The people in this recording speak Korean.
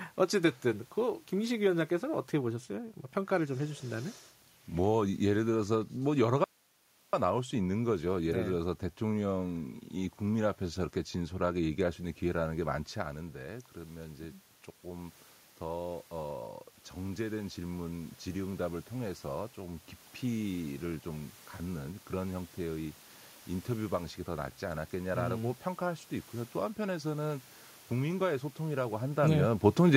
어찌됐든 그 김기식 위원장께서는 어떻게 보셨어요? 뭐 평가를 좀 해주신다면? 뭐 예를 들어서 뭐 여러 가지 나올 수 있는 거죠. 예를 네. 들어서 대통령이 국민 앞에서 저렇게 진솔하게 얘기할 수 있는 기회라는 게 많지 않은데 그러면 이제 음. 조금 더 어, 정제된 질문 질의응답을 통해서 좀 깊이를 좀 갖는 그런 형태의 인터뷰 방식이 더 낫지 않았겠냐라고 음. 평가할 수도 있고요. 또 한편에서는 국민과의 소통이라고 한다면 네. 보통 이제